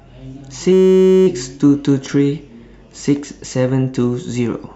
six two two three six seven two Zero